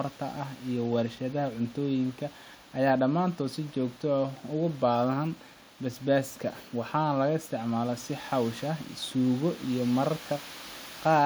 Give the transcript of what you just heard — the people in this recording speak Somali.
xorta ah iyo wershadaha cuntooyinka ayaa dhammaantood si joogto ah ugu baahan basbaas, waxaana la isticmaalaa sidii xawaash, suugo iyo mararka qaar